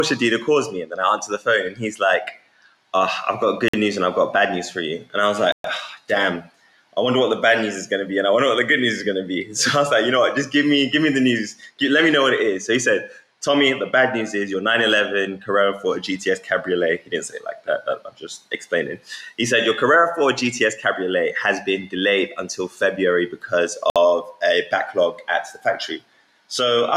dealer calls me, and then I answer the phone, and he's like, oh, I've got good news and I've got bad news for you. And I was like, oh, damn I wonder what the bad news is going to be, and I wonder what the good news is going to be. So I was like, you know what, just give me, give me the news. let me know what it is. So he said, Tomi, the bad news is your 911 Carrera 4 GTS Cabriolet. He didn't say it like that, I'm just explaining. He said, your Carrera 4 GTS Cabriolet has been delayed until February because of a backlog at the factory. So I